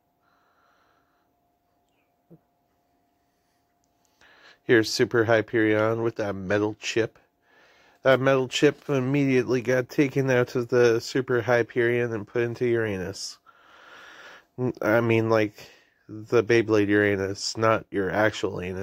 Here's Super Hyperion with that metal chip. That metal chip immediately got taken out of the Super Hyperion and put into Uranus. I mean, like, the Beyblade Uranus, not your actual